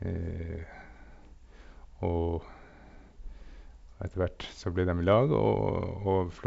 og Og etter hvert så ble dem i lag og og